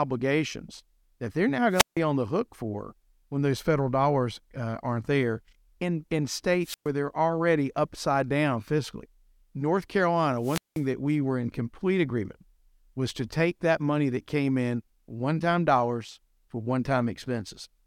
obligations that they're now on the hook for when those federal dollars uh, aren't there in in states they're already upside down fiscally. North Carolina, that we were in complete agreement was to take that money that came in one time dollars for one time expenses.